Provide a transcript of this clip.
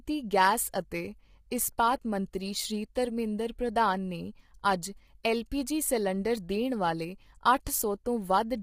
gas ਅਤੇ ਇਸਪਾਤ ਮੰਤਰੀ ਸ਼੍ਰੀ ਧਰਮਿੰਦਰ ਪ੍ਰਧਾਨ ਨੇ ਅੱਜ ਐੱਲ ਪੀ ਜੀ ਸਿਲੰਡਰ ਦੇਣ ਵਾਲੇ ਅੱਠ ਸੌ ਤੋਂ ਵੱਧ